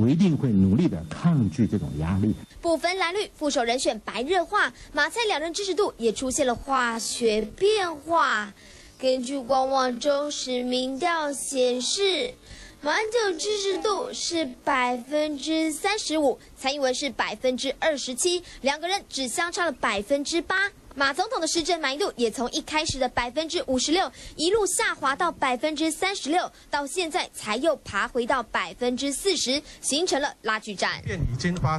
一定会努力的抗拒这种压力。不分蓝绿副手人选白热化，马蔡两人支持度也出现了化学变化。根据官网中时民调显示，马九支持度是百分之三十五，蔡英文是百分之二十七，两个人只相差了百分之八。马总统的施政满意度也从一开始的百分之五十六一路下滑到百分之三十六，到现在才又爬回到百分之四十，形成了拉锯战。已经发